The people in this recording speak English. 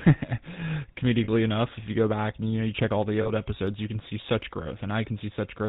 comedically enough, if you go back and you know you check all the old episodes, you can see such growth, and I can see such growth